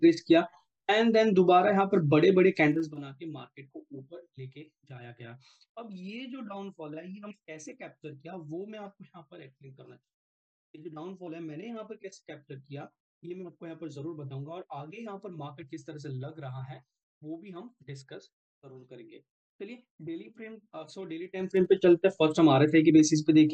retrace किया and then दोबारा यहाँ पर बड़े बड़े कैंडल्स बना के मार्केट को ऊपर लेके जाया गया अब ये जो डाउनफॉल है ये कैसे कैप्चर किया वो मैं आपको यहाँ पर एक्सप्लेन करना चाहूंगा ये जो डाउनफॉल है मैंने यहाँ पर कैसे कैप्चर किया ये मैं आपको यहाँ पर जरूर बताऊंगा और आगे यहाँ पर मार्केट किस तरह से लग रहा है वो भी हम डिस्कस जरूर करेंगे चलिए daily frame so daily time frame पे चलते हैं फर्स्ट हम आ रहे थे कि बेसिस पे देखेंगे